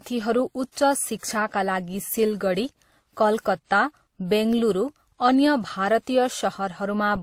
उच्च शिक्षाका लागि सिलगढी, कलकत्ता, बेङ्गुरू अन्य भारतीय सहरहरूमा